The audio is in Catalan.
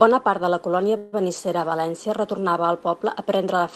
Bona part de la colònia benissera a València retornava al poble a prendre la